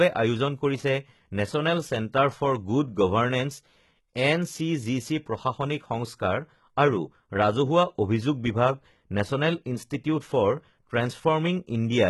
আয়োজন কৰিছে National Centre for Good Governance NCGG, প্ৰশাসনিক সংস্কাৰ আৰু ৰাজহুৱা অভিযোগ বিভাগ আৰু National Institute for Transforming ইণ্ডিয়াই